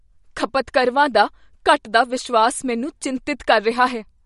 ਖਪਤਕਰਵਾਂ ਦਾ ਘੱਟਦਾ ਵਿਸ਼ਵਾਸ ਮੈਨੂੰ ਚਿੰਤਤ ਕਰ ਰਿਹਾ ਹੈ।